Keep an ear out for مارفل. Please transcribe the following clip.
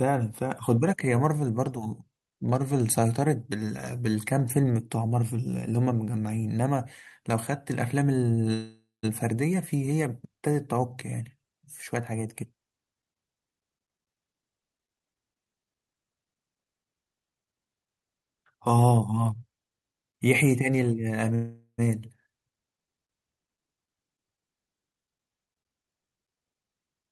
فعلا فعلا خد بالك هي مارفل برضو مارفل سيطرت بال... بالكام فيلم بتوع مارفل اللي هم مجمعين انما لو خدت الافلام الفرديه في هي ابتدت تعك يعني في شويه حاجات كده اه اه يحيي تاني الامال